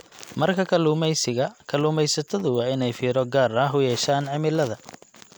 Marka kalluumeysiga, kalluumeysatadu waa inay fiiro gaar ah u yeeshaan cimilada.